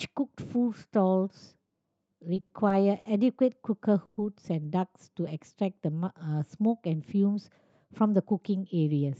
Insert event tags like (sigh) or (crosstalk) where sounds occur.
cooked food stalls require adequate cooker hoods and ducts to extract the (unintelligible) smoke and fumes from the cooking areas